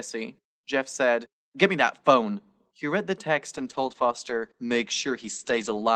Jesse. Jeff said, Give me that phone. He read the text and told Foster, Make sure he stays alive